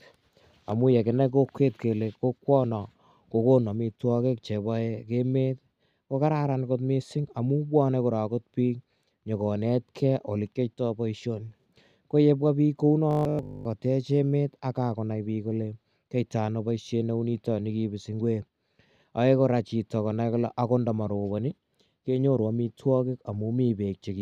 amu ye kakinai kokwet kele kokwana ko konu amitwogik che pae emet ko kararan kot missing' amu pwane akot pik nyu konetgei ole kiyaitai poishoni. Ko ye pwa pik kou notok ko kakotech emet ako kakonai pik kole kiyaitai ano poishet neu nitok kipisi ngwek. Ae kora chito konai kole akot nda maroponi kenyoru amitwogik amu mi peek che